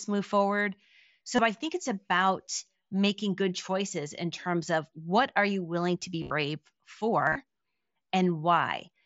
move forward. So I think it's about making good choices in terms of what are you willing to be brave for and why